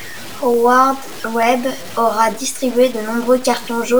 Howard Webb aura distribué de nombreux cartons